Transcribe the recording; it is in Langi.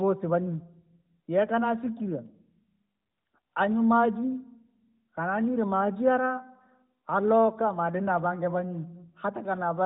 kwaninin, yeka nafikira, anywi maji, pala anywile maji hara, aloka madine avangi vanunu, hata kana vala